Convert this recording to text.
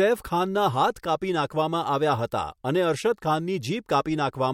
સૈફ ખાનના હાથ કાપી નાખવામાં આવ્યા હતા, અને અરશદ ખાનની જીભ કાપી નાખવામાં